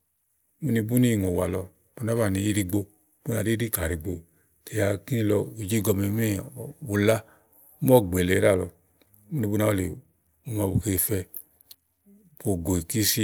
úni búni ìŋòwà lɔ bú nàá banìi íɖigbo bú nà ɖí íɖìkà ɖìigbo yá kíni lɔ bùú jégɔme míì bu lá mɔ́ɔ̀gbè lèe ɖáàlɔ úni bú nàá wulì mò màabu hefɛ. Bògò ìkísì